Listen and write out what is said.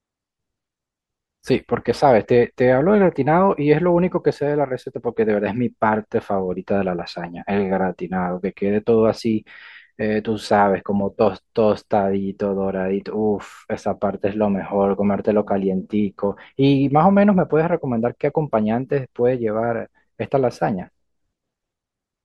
Sí, porque sabes, te, te hablo del gratinado y es lo único que sé de la receta porque de verdad es mi parte favorita de la lasaña, el gratinado, que quede todo así, eh, tú sabes, como tos- tostadito, doradito. Uf, esa parte es lo mejor, comértelo calientico. Y más o menos me puedes recomendar qué acompañantes puede llevar esta lasaña.